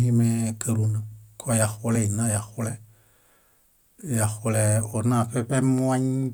káruna, koyaxuleina yaxule. Yaxule onaṗeṗem wañ